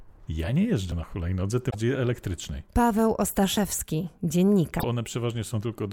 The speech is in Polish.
Ja nie jeżdżę na hulajnodze, tym bardziej elektrycznej. Paweł Ostaszewski, dziennikarz. Bo one przeważnie są tylko do